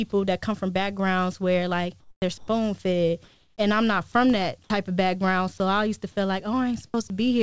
people that come from backgrounds where like they're spoon fed. And I'm not from that type of background, so I used to feel like, oh, I ain't supposed to be